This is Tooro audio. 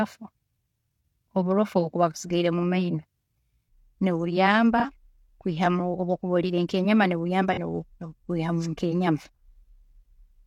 oburofu obukuba busigaire mumaino, nibuyamba kukwiihamu, obu okuba oriire nk'enyama nibuyamba kwiihamu nk'enyama.